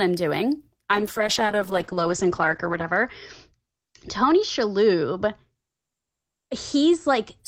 I'm doing. I'm fresh out of like Lois and Clark or whatever. Tony Shalhoub, he's like